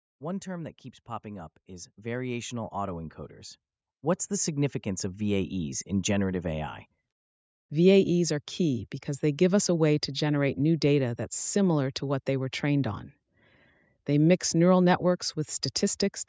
One term that keeps popping up is variational autoencoders. What's the significance of VAEs in generative AI? VAEs are key because they give us a way to generate new data that's similar to what they were trained on. They mix neural networks with statistics